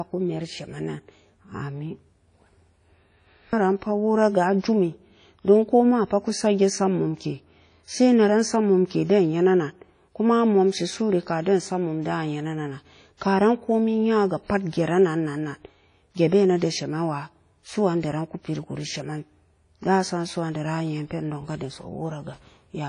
ko mee re semen nen amin ya ran pat woo ra ga joo mee don ko ma pat ko sat je sat mum ke sai neran sat mum ke den yeenenan ko ma a momsi su'u ree ka deen sat mum da na yenee nen na keran ko min yan ga pat jeran nan na je bee ne da semen wa'a su'u andaran ku peri ku rē semen dasam su'u andaran a yen pen don ka dat so wora ga wee a